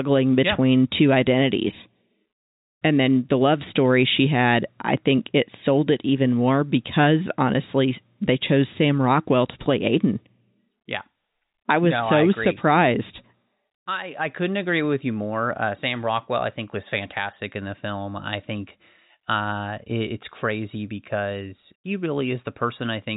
struggling between yeah. two identities. And then the love story she had, I think it sold it even more because honestly, they chose Sam Rockwell to play Aidan. Yeah. I was no, so I surprised. I, I couldn't agree with you more. Uh, Sam Rockwell, I think, was fantastic in the film. I think uh, it, it's crazy because he really is the person I think